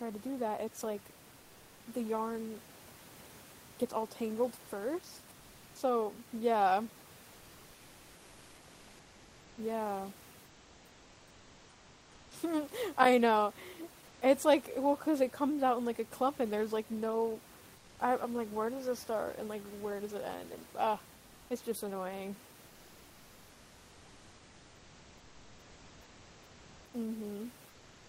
to do that, it's like the yarn gets all tangled first. So, yeah. Yeah. I know. It's like well cuz it comes out in like a clump and there's like no I, I'm like where does it start and like where does it end and uh it's just annoying. Mhm.